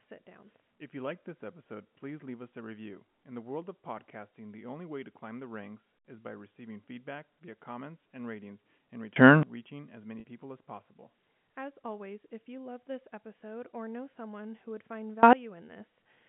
Sit Downs. If you like this episode, please leave us a review. In the world of podcasting, the only way to climb the ranks is by receiving feedback via comments and ratings, in return, reaching as many people as possible. As always, if you love this episode or know someone who would find value in this,